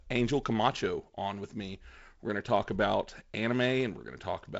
Angel Camacho on with me we're going to talk about anime and we're going to talk